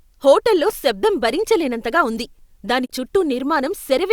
హోటల్లో శబ్దం భరించలేనంతగా ఉంది, దాని చుట్టూ నిర్మాణం